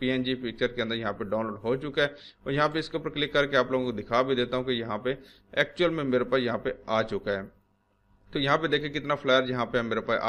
PNG picture के अंदर यहाँ पे डाउनलोड हो चुका है और यहाँ पे इसके ऊपर क्लिक करके आप लोगों को दिखा भी देता हूँ कि यहाँ पे एक्चुअल में मेरे पास यहाँ पे आ चुका है तो यहाँ पे देखें कितना फ्लायर यहाँ पे मेरे पास